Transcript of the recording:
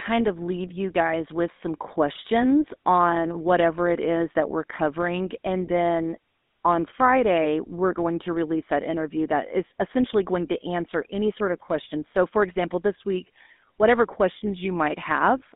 kind of leave you guys with some questions on whatever it is that we're covering. And then on Friday, we're going to release that interview that is essentially going to answer any sort of questions. So, for example, this week, whatever questions you might have